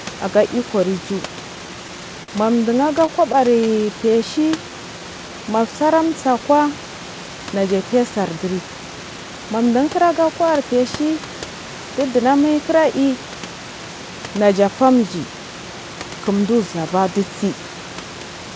ga ikuriju maduaga kobar fishi ma sara tsukwa naja fesardin madu kiraga kwabar feshi chidina makris inaja famji kidi zuba ditsi